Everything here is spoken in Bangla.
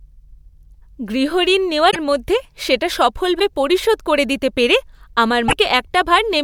গৃহঋণ নেওয়ার মধ্যে সেটা সফলভাবে পরিশোধ করে দিতে পেরে আমার থেকে একটা ভার নেমে